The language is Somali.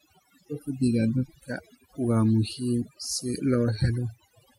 Uhdhigga dadweynaha waa muhiim si loo helo